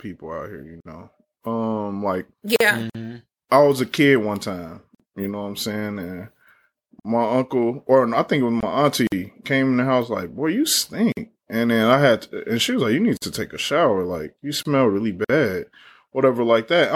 people out here, you know. Um, like yeah, mm-hmm. I was a kid one time. You know what I'm saying? And my uncle, or I think it was my auntie, came in the house like, "Boy, you stink." And then I had, to, and she was like, "You need to take a shower. Like, you smell really bad." Whatever, like that.